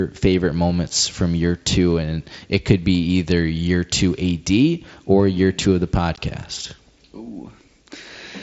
favorite moments from year two? And it could be either year two AD or year two of the podcast.